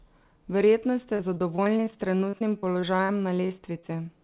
Verjetno ste zadovoljni s trenutnim položajem na lestvici?